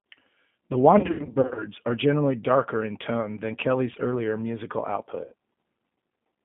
The Wandering Birds are generally darker in tone than Kelly's earlier musical output.